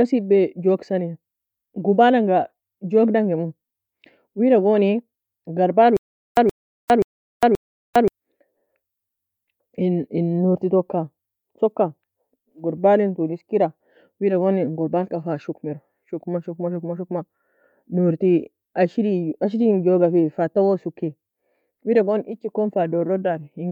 ghasibae gogsani gobalanga gogdaki mo. Wida gooni غربال En nortiy toka soka Wida gooni غربال wail logo fa garba esker. En nortiy toka soka غربال en toue la eskera, wida غربال ka fa shokmir Shokma shokma shokma nortiy ashri fa gogdanga fi taou soki Wida gooni echi